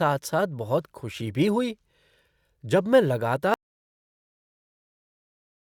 साथ साथ बहुत खुशी भी हुई। जब मैं लगातार